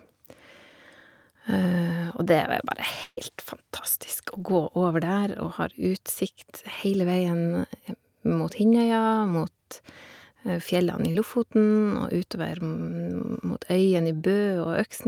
Og det er vel bare helt fantastisk å gå over der og har utsikt hele veien mot Hinnøya, mot fjellene i Lofoten, og utover mot øyene i Bø og Øksnes.